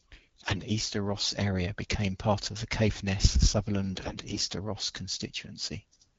An Easter Ross area became part of the Caithness, Sutherland and Easter Ross constituency.